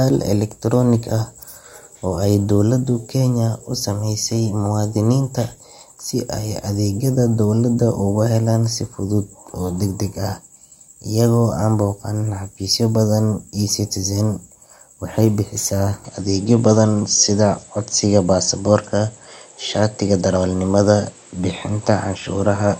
elektaroonik ah oo ay dawladda Kenya u sameysay muwaadiniinta si ay adeegyada dawladda ugu helaan si fudud oo degdeg ah iyagoo aan booqan xafiisyo badan eCitizen waxay bixisaa adeegyo badan sida codsiga baasaboorka, shatiga darawalnimada, bixinta cashuuraha,